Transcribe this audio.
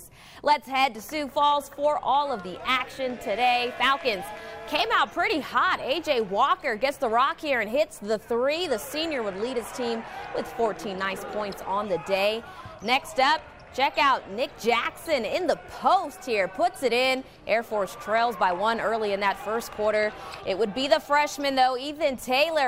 Let's head to Sioux Falls for all of the action today. Falcons came out pretty hot. A.J. Walker gets the rock here and hits the three. The senior would lead his team with 14 nice points on the day. Next up, Check out Nick Jackson in the post here, puts it in. Air Force trails by one early in that first quarter. It would be the freshman, though, Ethan Taylor,